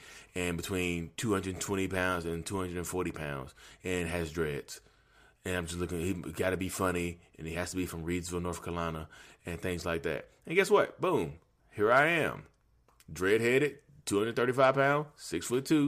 and between 220 pounds and 240 pounds, and has dreads. And I'm just looking. He got to be funny, and he has to be from Reidsville, North Carolina, and things like that. And guess what? Boom! Here I am, dread headed, 235 pound, six foot two,